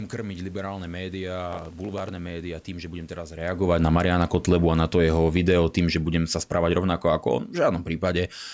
krmiť liberálne médiá, bulvárne médiá tým, že budem teraz reagovať na Mariana Kotlebu a na to jeho video tým, že budem sa správať rovnako ako on, v žiadnom prípade.